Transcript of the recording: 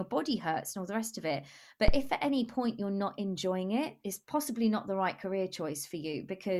body hurts and all the rest of it. But if at any point you're not enjoying it, it's possibly not the right career choice for you because